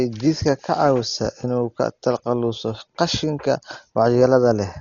jidhka ka caawisaa in uu ka takhaluso qashinka waxyeelada leh.